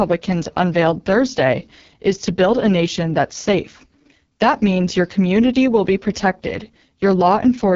Republicans unveiled Thursday, is to build a nation that's safe. That means your community will be protected, your law enforcement